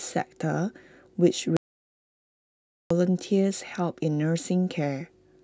sector which volunteers help in nursing care